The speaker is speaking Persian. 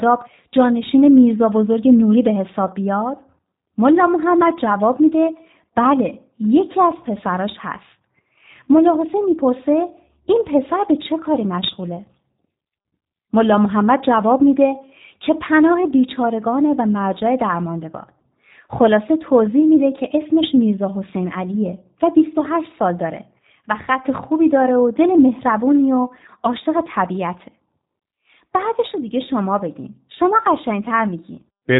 آداب جانشین میرزا بزرگ نوری به حساب بیاد؟ ملا محمد جواب میده بله یکی از پسراش هست. ملا حسین میپرسه این پسر به چه کاری مشغوله؟ ملا محمد جواب میده که پناه بیچارگانه و مرجع درماندگان. خلاصه توضیح میده که اسمش میرزا حسین علیه و 28 سال داره. و خط خوبی داره و دل مهربونی و عاشق طبیعته بعدش رو دیگه شما بگین شما قشنگتر میگین به